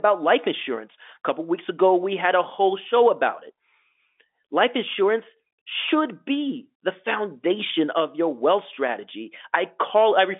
about life insurance. A couple weeks ago, we had a whole show about it. Life insurance should be the foundation of your wealth strategy. I call I refer